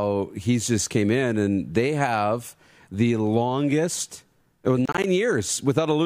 how he's just came in and they have the longest nine years without a